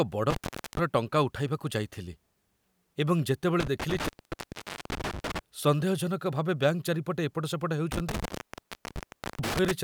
ବଡ଼ ଟଙ୍କା ଉଠାଇବାକୁ ଯାଇଥିଲି ଏବଂ ଯେତେବେଳେ ସନ୍ଦେହଜନକ ଭାବେ ବ୍ୟାଙ୍କ ଚାରିପଟେ ଏପଟ ସେପଟ ହେଉଚନ୍ତି,